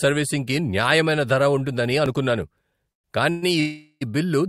సర్వీసింగ్కి న్యాయమైన ధర ఉంటుందని అనుకున్నాను, కానీ ఈ బిల్లు